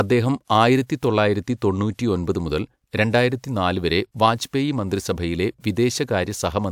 അദ്ദേഹം, ആയിരത്തി തൊള്ളായിരത്തി തൊണ്ണൂറ്റിയൊമ്പത് മുതൽ രണ്ടായിരത്തിനാല് വരെ വാജ്പേയി മന്ത്രിസഭയിലെ വിദേശകാര്യ